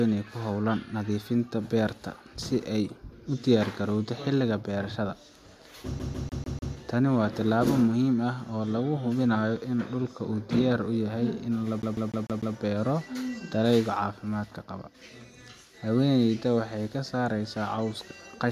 haweeney ku hawlan nadiifinta beerta si ay u diyaargarowdo xilliga beerashada. Tani waa tallaabo muhiim ah oo lagu hubinayo in dhulka uu diyaar u yahay in lagu beero dalagyo caafimaad qaba. Haweeneyda waxay ka saareysaa cawska,